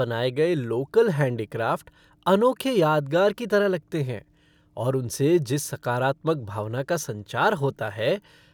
बनाए गए local handicraft अनोखे यादगार की तरह लगते हैं और उनसे जिस सकारात्मक भावना का संचार होता है